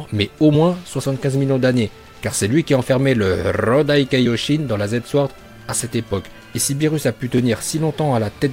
mais au moins 75 millions d'années, car c'est lui qui a enfermé le Rodai Kaioshin dans la Z-Sword à cette époque. Et si Beerus a pu tenir si longtemps à la tête